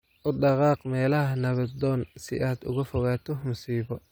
U dhaqaaq meelaha nabdoon si aad uga fogaato musiibo.""